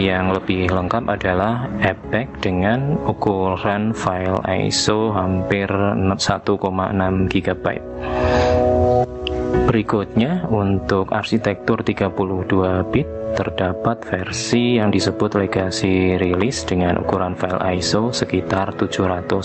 yang lebih lengkap adalah EPEC dengan ukuran file ISO hampir 1,6 GB. Berikutnya untuk arsitektur 32 bit terdapat versi yang disebut legacy release dengan ukuran file ISO sekitar 747